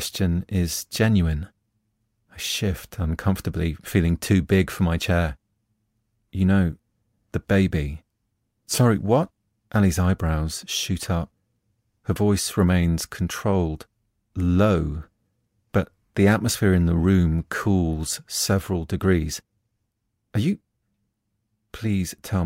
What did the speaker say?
question is genuine. I shift uncomfortably, feeling too big for my chair. You know, the baby. Sorry, what? Ali's eyebrows shoot up. Her voice remains controlled, low, but the atmosphere in the room cools several degrees. Are you. Please tell